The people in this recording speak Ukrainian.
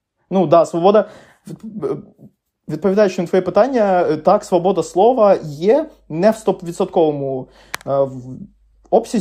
Ну да, свобода. Відповідаючи на твоє питання, так, свобода слова є не в 100% обсязі,